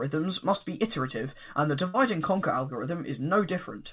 algorithms must be iterative, and the divide-and-conquer algorithm is no different.